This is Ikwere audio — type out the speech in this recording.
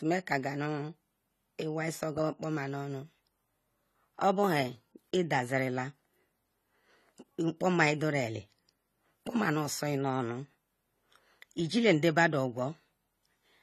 maker iwai soga l oval nuonu obo ma idazirila mpoma nu so nu onu ijila nde badu ogor